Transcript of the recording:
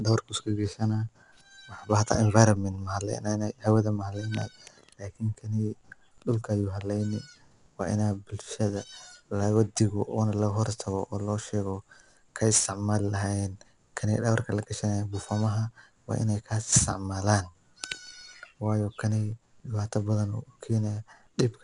dhabar kusii gurishana. Bahata enviroment ma leeyahay hawadda ma leeyahay, laakiin kan dhulka ayyu halyeyni waa inaad bulshada la wadi go on la horato loo sheego ka isticmaal lahayn. Kan dhabar lagashanayo buufumaha waa inay ka tisicmaalaan. Waayo kan iyo ta badan kiinaya dhibka